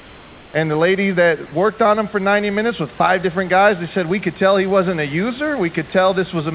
And the lady that worked on him for 90 minutes with five different guys, they said, We could tell he wasn't a user. We could tell this was a